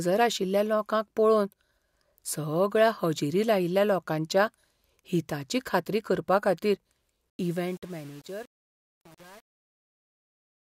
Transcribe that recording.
हजर आशिल्ल्या लोकांक पळोवन, सगळ्या हजेरी लायिल्ल्या लोकांच्या हिताची खात्री करपाखातीर इव्हेंट मॅनेजर पुराय गरजेची